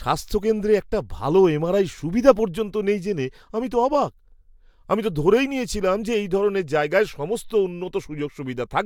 স্বাস্থ্যকেন্দ্রে একটা ভালো এমআরআই সুবিধা পর্যন্ত নেই জেনে আমি তো অবাক! আমি তো ধরেই নিয়েছিলাম যে এই ধরনের জায়গায় সমস্ত উন্নত সুযোগ সুবিধা